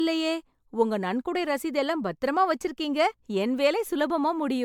உங்க நன்கொடை ரசீது எல்லாம் பத்திரமா வச்சிருக்கீங்க. என் வேலை சுலபமா முடியும்.